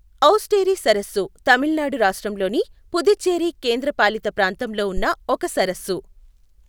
ఔస్టేరి సరస్సు తమిళనాడు రాష్ట్రంలోని పుదుచ్చేరి కేంద్రపాలిత ప్రాంతంలో ఉన్న ఒక సరస్సు.